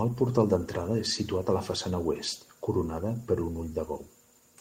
portal d'entrada és situada a la façana oest, coronada per un ull de bou.